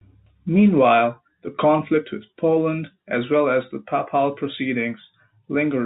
Meanwhile, the conflict with Poland as well as the papal proceedings lingered